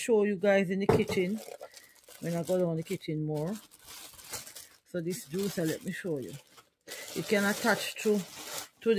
show you guys in the kitchen when I go down the kitchen more so this juicer let me show you you can attach to to